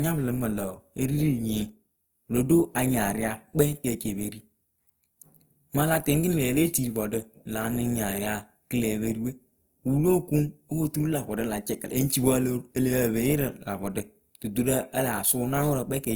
nya pɨ lǝ mɨ lǝ̈ wǝǝ e ri rɨ nyi wɨ lo do a nyɩŋ aria kpɛŋ ke eci e pe ri mɨŋ a la tɛŋ ekini lǝ e lée tii vɔɖǝ kɨ le epe ri we wɨ wɨ lóo kuŋ opoturu lä vɔɖǝ la cɛkɛlɛ ǝ ŋ ci wǝ e le yee rɨ lä vɔɖǝ duturǝ a laa sʊʊ naawʊrǝ kpɛŋ ke